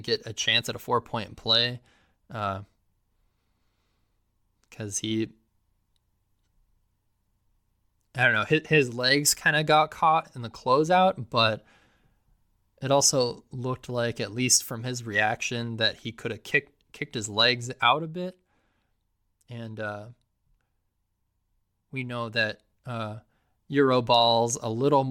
get a chance at a four point play because uh, he. I don't know. His, legs kind of got caught in the closeout, but it also looked like, at least from his reaction, that he could have kicked kicked his legs out a bit. And uh, we know that uh, euro balls, a little